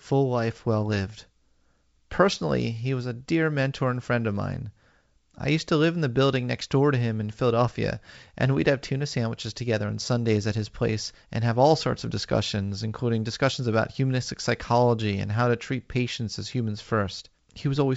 full life well lived. Personally, he was a dear mentor and friend of mine. I used to live in the building next door to him in Philadelphia, and we'd have tuna sandwiches together on Sundays at his place and have all sorts of discussions, including discussions about humanistic psychology and how to treat patients as humans first. He was always